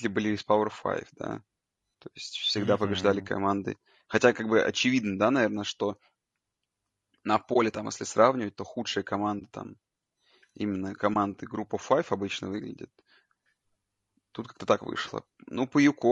были из Power 5, да. То есть всегда mm-hmm. побеждали команды. Хотя, как бы, очевидно, да, наверное, что на поле, там, если сравнивать, то худшие команды, там, именно команды группы 5 обычно выглядят. Тут как-то так вышло. Ну, по Юкону